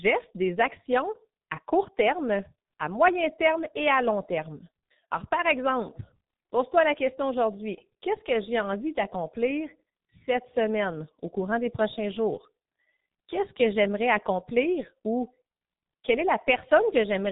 gestes, des actions à court terme, à moyen terme et à long terme. Alors, par exemple, pose-toi la question aujourd'hui, qu'est-ce que j'ai envie d'accomplir cette semaine, au courant des prochains jours? Qu'est-ce que j'aimerais accomplir ou quelle est la personne que j'aimerais